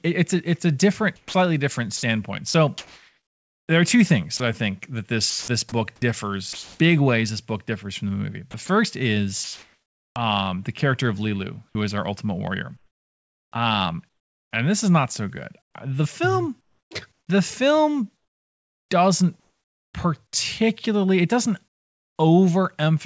it's a it's a different, slightly different standpoint. So there are two things that I think that this this book differs big ways. This book differs from the movie. The first is um, the character of Leeloo, who is our ultimate warrior. Um, and this is not so good. The film, the film doesn't particularly. It doesn't overemphasize